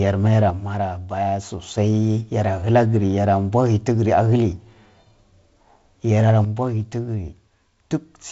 yarma yara mara baya sosai alla giri sosai yara bohi tigiri ahila yara bohi tigiri dik chi